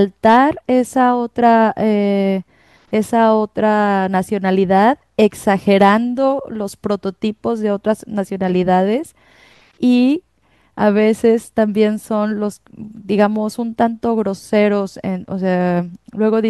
exaltar esa otra, eh, esa otra nacionalidad, exagerando los prototipos de otras nacionalidades y a veces también son los, digamos, un tanto groseros en, o sea, luego